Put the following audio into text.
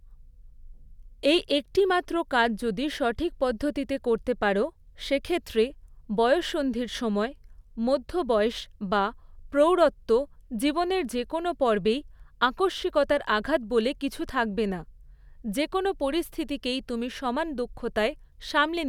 এই একটি মাত্র কাজ যদি সঠিক পদ্ধতিতে করতে পারো, সেক্ষেত্রে, বয়ঃসন্ধির সময়, মধ্য বয়স বা প্রৌঢ়ত্ব জীবনের যে কোনও পর্বেই আকস্মিকতার আঘাত বলে কিছু থাকবে না; যে কোনও পরিস্থিতিকেই তুমি সমান দক্ষতায় সামলে